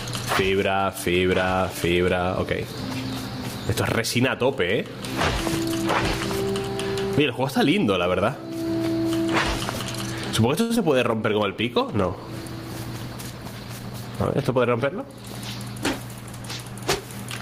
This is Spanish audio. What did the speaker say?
Fibra, fibra, fibra, ok Esto es resina a tope, ¿eh? Mira, el juego está lindo, la verdad Supongo que esto se puede romper con el pico, no a ver, ¿esto puede romperlo?